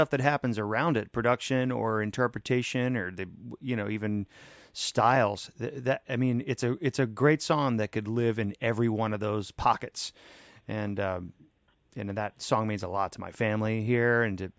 that happens around it, production or interpretation or the you know even styles. That, that I mean, it's a it's a great song that could live in every one of those pockets, and. Um, and that song means a lot to my family here, and to,